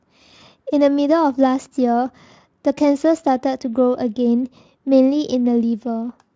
in the middle of last year the cancer started to grow again mainly in the liver